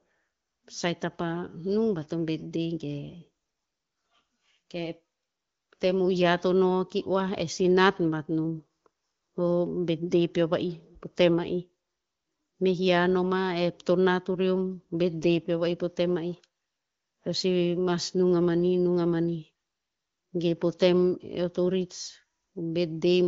saet apa nung bat o birthday ge, ke tem o yia to ki oah e si nat bat nom. O birthday peo va'ih po tem ma'i. Meh yia noma e to nat ureom. Birthday peo va'ih po tem ma'i. Eo si mas nung ama nih nung ama nih. Ge po tem eo to rits o birthday